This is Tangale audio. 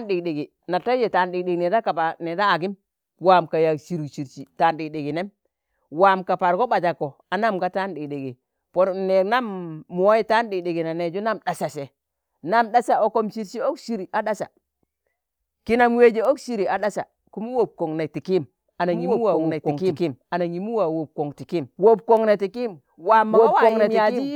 ɗikɗigi, na teiji taan ɗikɗigi ne da kaba ne da agim waam ka yaan sirug sirji tạan ɗikɗigi nem, waam ka pargo ɓazak ko a nam ka taan ɗikɗigi pon nẹẹg nam mu wai taan ɗikɗigi na neju nam ɗasa se nam ɗasa okom sirsi ok siri a ɗasa, kinam weeji ok siri a ɗasa, kuma wok kon nee ti kiim, anangimu wa wob kon ti kiim, wob kon ne ti kiim, waam mọga waa yimb yazi